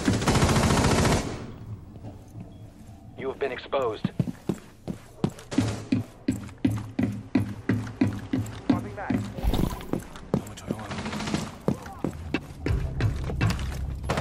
been exposed.